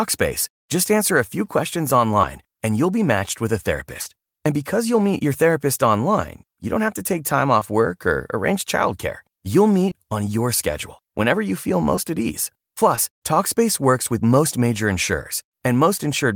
TalkSpace, just answer a few questions online and you'll be matched with a therapist. And because you'll meet your therapist online, you don't have to take time off work or arrange childcare. You'll meet on your schedule, whenever you feel most at ease. Plus, TalkSpace works with most major insurers and most insured